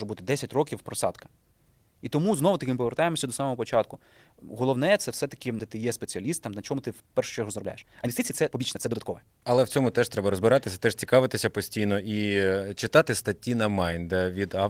бути 10 років просадка. І тому знову таки ми повертаємося до самого початку. Головне, це все-таки де ти є спеціалістом, на чому ти в першу чергу заробляєш. А інвестиції це побічне, це додаткове. Але в цьому теж треба розбиратися, теж цікавитися постійно і е, читати статті на Майнд е, від